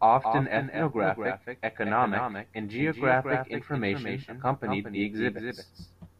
Often ethnographic, economic, and geographic information accompanied the exhibits.